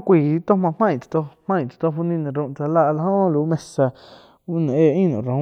cuaí tóh main tzá tóh, main tzáh tóh fú nih raum tsá já láh áh la oh lauh mesa bu no éh ain naum raum